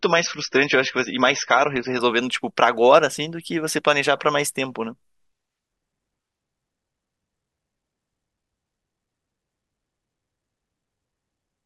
mais frustrante, eu acho que, vai- e mais caro re- resolvendo, tipo, pra agora, assim, do que você planejar pra mais tempo, né?